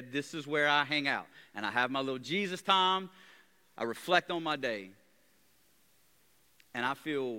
this is where I hang out. And I have my little Jesus time. I reflect on my day. And I feel